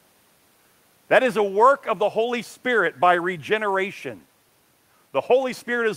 That is a work of the Holy Spirit by regeneration. The Holy Spirit is